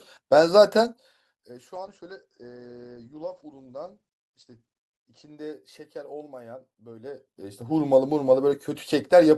Ben zaten e, şu an şöyle e, yulaf unundan işte içinde şeker olmayan böyle e, işte hurmalı murmalı böyle kötü kekler